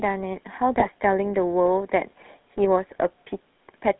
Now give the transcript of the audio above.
done IT how does telling the world that he was A P petty